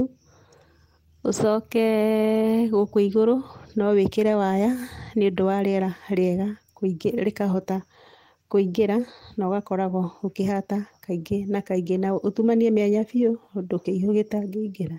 ũcoke gũkũ igũrũ no wĩkĩre waya nĩũndũ wa rĩera rĩega kũingĩra, rĩkahota kũingĩra, no gakoragwo ũkĩhata kaingĩ na kaingĩ, na ũtumanie mĩanya biũ ũndũ kĩihũ gĩtangĩingĩra.